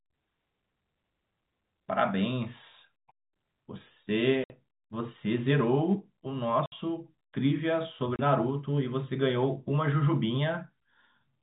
Parabéns. Você, você zerou o nosso trivia sobre Naruto e você ganhou uma jujubinha.